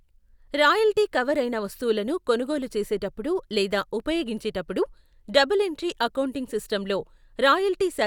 royalty cover అయిన వస్తువులను కొనుగోలు చేసేటప్పుడు లేదా ఉపయోగించేటప్పుడు, డబుల్ ఎంట్రీ అకౌంటింగ్ సిస్టమ్లో రాయల్టీ